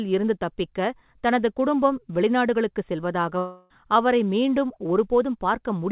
இருந்து தப்பிக்க தனது குடும்பம் வெளிநாடுகளுக்கு செல்வதாகவும், அவரை மீண்டும் ஒருபோதும் பார்க்க